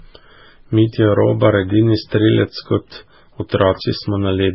Mitja Robar, edini strelec: 'Kot otroci smo na ledu.